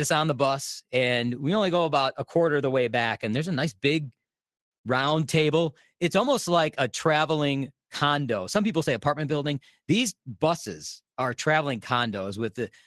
us on the bus, and we only go about a quarter of the way back. And there's a nice big round table. It's almost like a traveling condo. Some people say apartment building. These buses are traveling condos with the,